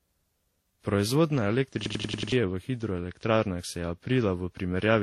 Proizvodnja električne energije v hidroelektrarnah se je aprila v primerjavi